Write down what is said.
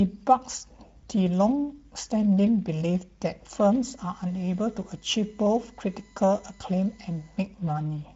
debunks the longstanding belief that films are unable to achieve both critical acclaim and make money